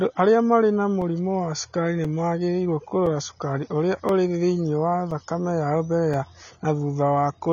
arĩa marĩ na mũrimũ wa cukari nĩ magĩrĩirũo kũrora cukari ũrĩa ũrĩ thĩinĩ wa thakame yao mbere na thutha wa